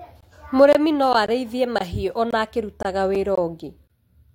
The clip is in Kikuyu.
Mũrĩmi no arĩithie mahiũ ona akĩrũtaga wĩra ũngĩ.